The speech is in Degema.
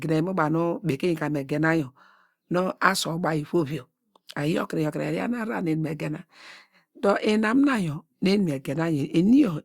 bekeiny ka mè gena nu asow ba ka ivov yor, eyor kreba eyan arar kre nu eni gena,